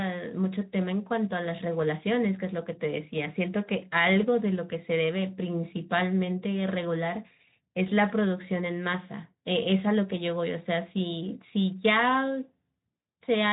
mucho tema en cuanto a las regulaciones, que es lo que te decía. Siento que algo de lo que se debe principalmente regular es la producción en masa. Eh, es a lo que yo voy. O sea, si, si ya se